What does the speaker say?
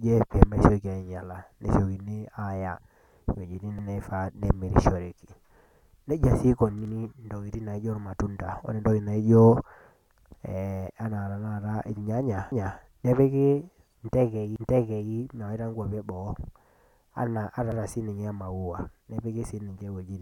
pee mesioki ainyala, nesiokini aaya iwuejitin naishaa nemirishoreki. Neija sii eikuni intokitin naijo ilmatunda, ore intokin naijo tenakata ilnyanya, nepiki intekei mewaita inkwapi e boo, ataaa siininye imaua, nepiki sii ninche iwuejitin